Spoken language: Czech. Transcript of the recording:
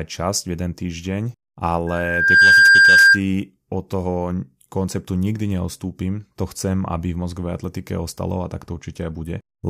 časť v jeden týždeň. Ale tie klasické časti od toho konceptu nikdy neostúpim. To chcem, aby v mozgovej atletike ostalo a tak to určite aj bude.